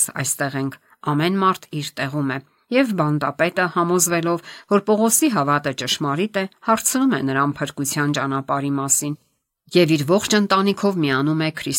այստեղ ենք, ամեն մարդ իր տեղում է»։ Եվ բանտապետը համոզվելով, որ Պողոսի հավատը ճշմարիտ է, հարցնում է նրան փրկության ճանապարհի մասին։ Եվ իր ողջ ընտանիքով միանում է